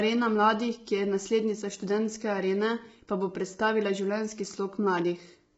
Arena mladih, ki je naslednica Študentske arene, pa bo predstavila življenjski slog mladih.